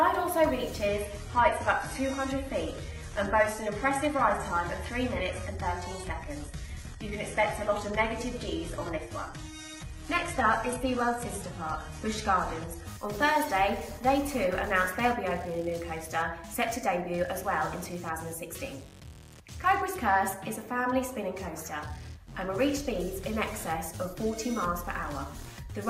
ride also reaches heights of up to 200 feet and boasts an impressive ride time of 3 minutes and 13 seconds. You can expect a lot of negative G's on this one. Next up is SeaWorld Sister Park, Busch Gardens. On Thursday, they too announced they'll be opening a new coaster, set to debut as well in 2016. Cobra's Curse is a family spinning coaster and will reach speeds in excess of 40 miles per hour. The